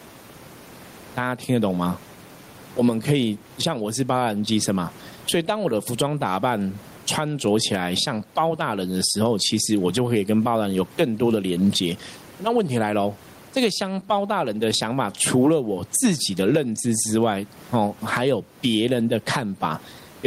大家听得懂吗？我们可以像我是包大人机司嘛，所以当我的服装打扮穿着起来像包大人的时候，其实我就可以跟包大人有更多的连接。那问题来喽，这个像包大人的想法，除了我自己的认知之外，哦，还有别人的看法。别